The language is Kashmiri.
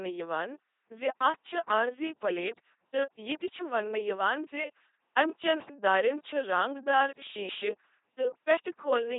یِوان زِ اَتھ چھِ عٲرضی پَلیٹ تہٕ یہِ تہِ چُھ ونٛنہٕ یِوان زِ اَمہِ چیٚن داریٚن چھِ رنٛگ دار شیٖشہٕ تہٕ پیٚٹھہٕ کھولنہٕ